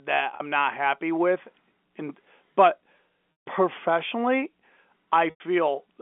that I'm not happy with, and but professionally, I feel